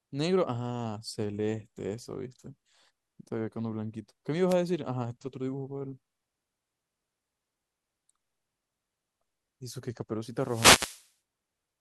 Negro, ah, celeste, eso, ¿viste? Todavía con uno blanquito. ¿Qué me ibas a decir? Ajá, este otro dibujo, Pablo. ¿Y eso qué? Caperucita roja.